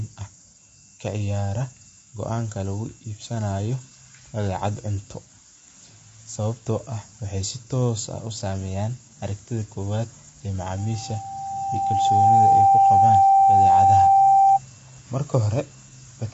ah kaciyaraa badecda cunto, waxeey sameyan aragtida, kuwa